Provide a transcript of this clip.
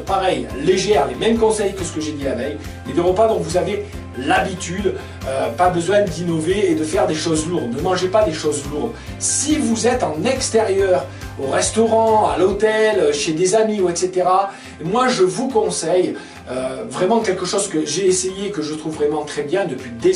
pareilles, légères, les mêmes conseils que ce que j'ai dit la veille, Les des repas dont vous avez l'habitude, euh, pas besoin d'innover et de faire des choses lourdes. Ne mangez pas des choses lourdes. Si vous êtes en extérieur, au restaurant, à l'hôtel, chez des amis ou etc., moi je vous conseille euh, vraiment quelque chose que j'ai essayé, que je trouve vraiment très bien depuis des